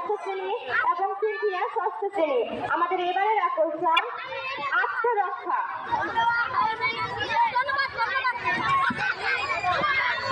শ্রেণী এবং সিনথিয়া ষষ্ঠ শ্রেণী আমাদের এবারের আকর্ষণ আত্মরক্ষা